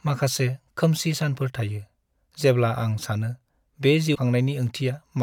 माखासे खोमसि सानफोर थायो जेब्ला आं सानो बे जिउ खांनायनि ओंथिया